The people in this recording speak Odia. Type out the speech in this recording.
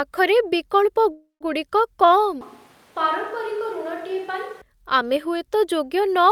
ପାଖରେ ବିକଳ୍ପଗୁଡ଼ିକ କମ୍! ପାରମ୍ପରିକ ଋଣଟିଏ ପାଇଁ ଆମେ ହୁଏତ ଯୋଗ୍ୟ ନ